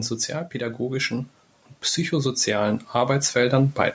sozialpädagogischen und psychosozialen Arbeitsfeldern beitragen